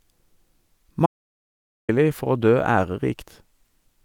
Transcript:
frivillig for å dø ærerikt.